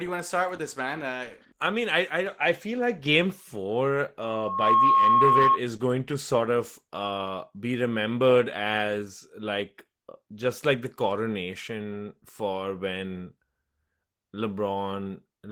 do you want to start with this, man? Uh, I mean, I, I, I feel like Game Four, uh, by the end of it, is going to sort of uh, be remembered as like just like the coronation for when LeBron.